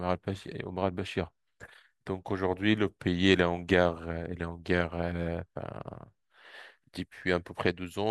al-Bashir. Omar al-Bashir. Donc aujourd'hui, le pays, il est en guerre, euh, il est en guerre euh, ben, depuis à peu près 12 ans.